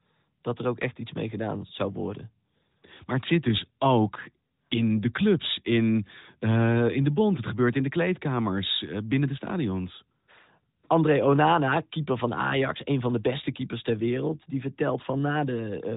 dat er ook echt iets mee gedaan zou worden. Maar het zit dus ook in de clubs, in, eh, in de bond. Het gebeurt in de kleedkamers, eh, binnen de stadions. André Onana, keeper van Ajax, een van de beste keepers ter wereld, die vertelt van na de eh,